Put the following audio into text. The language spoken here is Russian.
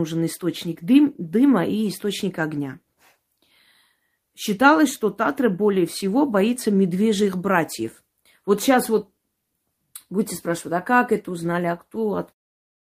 нужен источник дым, дыма и источник огня. Считалось, что Татры более всего боится медвежьих братьев. Вот сейчас вот будете спрашивать, а как это узнали, а кто, откуда?